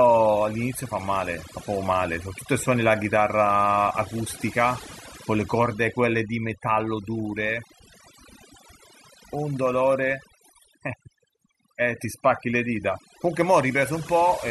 però all'inizio fa male, fa proprio male, soprattutto se suoni la chitarra acustica con le corde quelle di metallo dure, un dolore e ti spacchi le dita. Comunque mo' ho ripreso un po' e